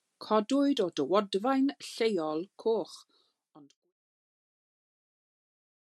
Codwyd o dywodfaen lleol, coch ond gwyngalchwyd drosto.